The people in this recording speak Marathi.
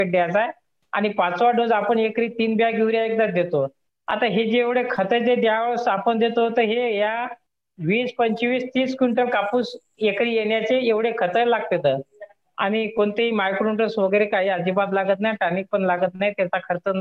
द्यायचा आहे आणि पाचवा डोस आपण एकरी तीन बॅग युरिया एकदा देतो आता हे जेवढे खत जे ज्यावेळेस आपण देतो तर हे या वीस पंचवीस तीस क्विंटल कापूस एकरी येण्याचे एवढे खत तर आणि कोणतेही मायक्रोन्ट्रस वगैरे काही अजिबात लागत नाही टॅनिक पण लागत नाही त्याचा खर्च